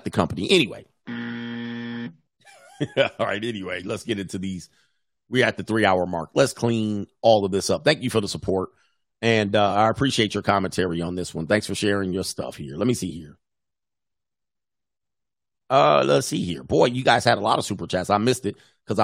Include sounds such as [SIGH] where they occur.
the company anyway. [LAUGHS] all right. Anyway, let's get into these. We're at the three hour mark. Let's clean all of this up. Thank you for the support. And uh, I appreciate your commentary on this one. Thanks for sharing your stuff here. Let me see here. Uh, let's see here. Boy, you guys had a lot of super chats. I missed it because I